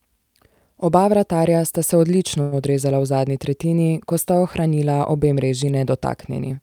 Oba vratarja sta se odlično odrezala v zadnji tretjini, ko sta ohranila obe mreži nedotaknjeni.